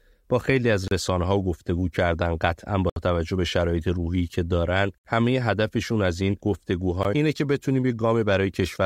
با خیلی از رسانه ها گفتگو کردن قطعا با توجه به شرایط روحی که دارن همه هدفشون از این گفتگوها اینه که بتونیم یه گامی برای کشورمون